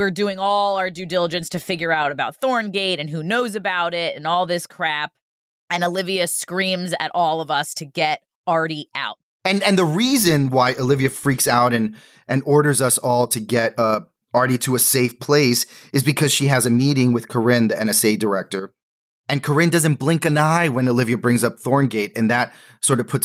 doing all our due diligence to figure out about Thorngate and who knows about it and all this crap. And Olivia screams at all of us to get Artie out. And and the reason why Olivia freaks out and and orders us all to get uh, Artie to a safe place is because she has a meeting with Corinne, the NSA director. And Corinne doesn't blink an eye when Olivia brings up Thorngate, and that sort of puts